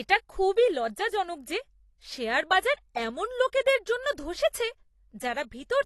এটা খুবই লজ্জাজনক যে শেয়ার বাজার এমন লোকদের জন্য ধ্বসেছে যারা ভিতর